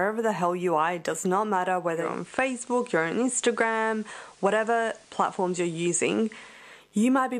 the hell you are, it does not matter whether you're on Facebook, you're on Instagram, whatever platforms you're using, you might be